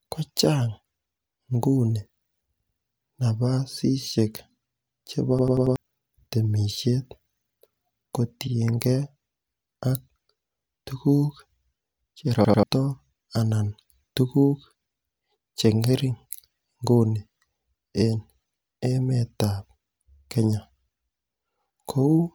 kocheng nguni nabasisiek chebo temishet kotiyengee ak tukuk cherorto ana tukuk chengering nguni en emetab Kenya, kou